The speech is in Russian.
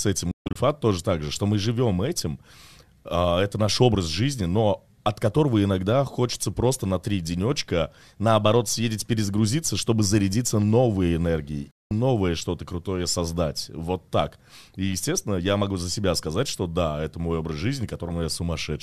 с этим, и Зульфат тоже так же, что мы живем этим, а, это наш образ жизни, но от которого иногда хочется просто на три денечка, наоборот, съездить перезагрузиться, чтобы зарядиться новой энергией новое что-то крутое создать. Вот так. И, естественно, я могу за себя сказать, что да, это мой образ жизни, которому я сумасшедший